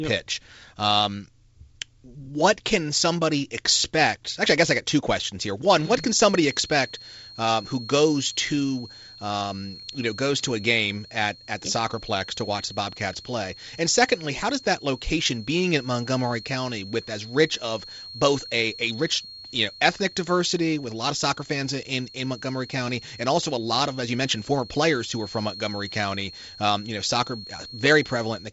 pitch. Um, what can somebody expect? Actually, I guess I got two questions here. One, what can somebody expect um, who goes to um, you know goes to a game at at the Soccerplex to watch the Bobcats play? And secondly, how does that location, being in Montgomery County, with as rich of both a a rich you know ethnic diversity with a lot of soccer fans in in Montgomery County, and also a lot of, as you mentioned, former players who are from Montgomery County. Um, you know, soccer uh, very prevalent in the